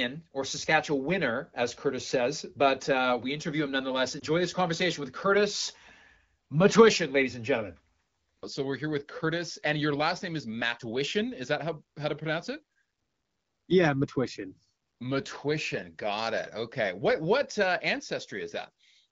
or Saskatchewaner, as Curtis says, but uh, we interview him nonetheless. Enjoy this conversation with Curtis Matwishyn, ladies and gentlemen. So we're here with Curtis, and your last name is Matwishyn. Is that how how to pronounce it? Yeah, Matwishyn. Matwishyn. got it. Okay, what what uh, ancestry is that?